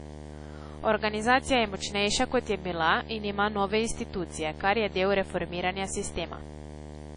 Organizacija je močnejša, kot je bila, in ima nove institucije, kar je del reformiranja sistema.